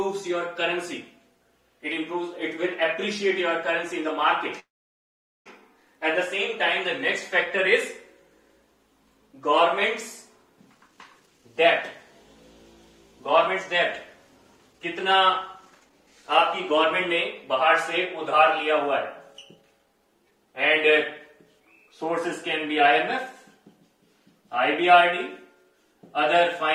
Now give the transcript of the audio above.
improves your currency it improves it will appreciate your currency in the market at the same time the next factor is government's debt government's debt कितना आपकी government ने बाहर से उधार लिया हुआ है and Sources can be IMF, IBRD, other